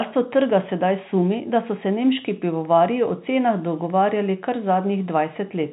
varstvo trga sedaj sumi, da so se nemški pivovarji o cenah dogovarjali kar zadnjih dvajset let.